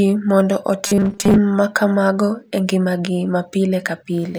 mondo oting’ tim makamago e ngimagi ma pile ka pile.